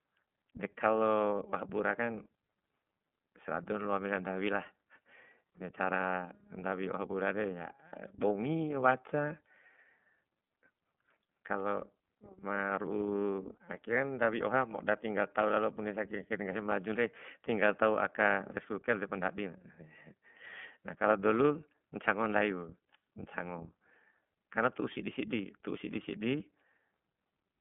De kalo oha burakan sera'a dou na loa mena ndawilah, de cara ndawi oha burare bongi waca. Kalo ma ru'u aken ndawi oha modap tinggal tau lalo bunesi ake, aka re nggahi malajunre tinggal tau aka rescocer depa ndadin. kalo dolu ncango ndaiku ncango, karena tu'u sidi sidi ku, tu'u sidi sidi,